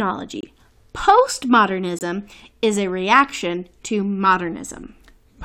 technology. Postmodernism is a reaction to modernism.